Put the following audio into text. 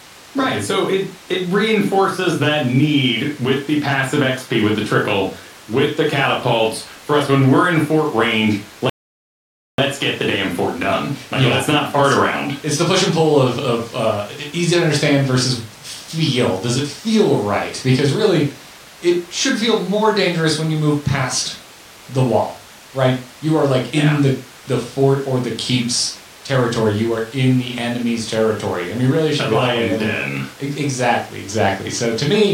Right. So it it reinforces that need with the passive XP, with the trickle, with the catapults for us when we're in fort range. Let's get the damn fort done. Like yeah, let's not fart around. It's the push and pull of of uh, easy to understand versus feel. Does it feel right? Because really, it should feel more dangerous when you move past the wall. Right. You are like in yeah. the the fort or the keeps territory, you are in the enemy's territory. I mean, really, should a lion's den. Exactly, exactly. So to me,